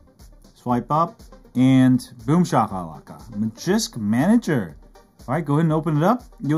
Swipe up and boom shakalaka, Magisk Manager. All right, go ahead and open it up. You'll